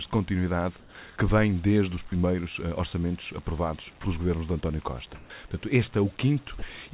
de continuidade que vêm desde os primeiros eh, orçamentos aprovados pelos governos de António Costa. Portanto, este é o quinto